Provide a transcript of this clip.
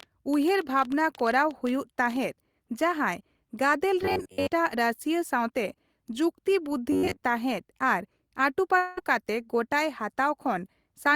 ᱩᱭᱦᱟᱹᱨᱵᱷᱟᱵᱱᱟ ᱠᱚᱨᱟᱣ ᱦᱩᱭᱩᱜ ᱛᱟᱦᱮᱸᱫ ᱡᱟᱦᱟᱸᱭ ᱜᱟᱫᱮᱞ ᱨᱮᱱ ᱮᱴᱟᱜ ᱨᱟᱹᱥᱤᱭᱟᱹ ᱥᱟᱣᱛᱮ ᱡᱩᱠᱛᱤᱵᱩᱫᱫᱷᱤ ᱮᱫ ᱛᱟᱦᱮᱸᱫ ᱟᱨ ᱟᱹᱴᱩᱯᱟᱹᱴᱩ ᱠᱟᱛᱮ ᱜᱚᱴᱟᱭ ᱦᱟᱛᱟᱣ ᱠᱷᱚᱱ